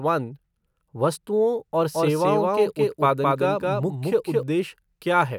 One वस्तुओं और सेवओं के उत्पादन का मुख्य उद्देश्य क्या है?